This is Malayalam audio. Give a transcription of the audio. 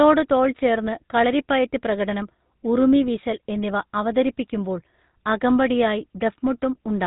തോൾ ചേർന്ന് കളരിപ്പയറ്റ് പ്രകടനം ഉറുമി വീശൽ എന്നിവ അവതരിപ്പിക്കുമ്പോൾ അകമ്പടിയായി ദഫ്മുട്ടും ഉണ്ടാകും